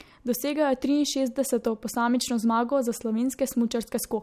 Dosegel je triinšestdeseto posamično zmago za slovenske smučarske